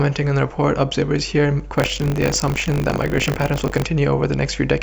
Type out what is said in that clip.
commenting on the report observers here questioned the assumption that migration patterns will continue over the next few